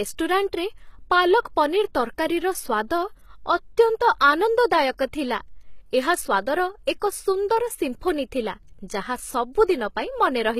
ରେଷ୍ଟୁରାଣ୍ଟରେ ପାଲକ୍ ପନିର୍ ତରକାରୀର ସ୍ୱାଦ ଅତ୍ୟନ୍ତ ଆନନ୍ଦଦାୟକ ଥିଲା, ଏହା ସ୍ୱାଦର ଏକ ସୁନ୍ଦର ସିମ୍ଫୋନି ଥିଲା ଯାହା ସବୁଦିନ ପାଇଁ ମନେରହିବ